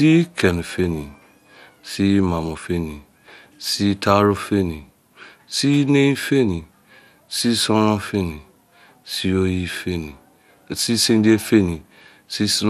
kene foni, si- maa foni, si- taru foni, si- nein foni, si- son-ron foni, si- son-dio doni,